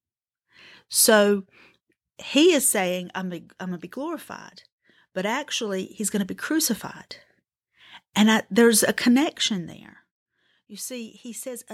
So he is saying, I'm, I'm going to be glorified, but actually he's going to be crucified. And I, there's a connection there. You see, he says,